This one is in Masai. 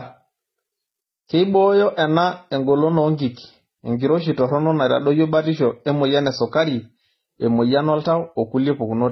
Faiba:keibooyo ena engolon oo nkik, enkiroshi toronok neitadoyio batisho emoyian esukari, emoyian oltau o kulie pukunot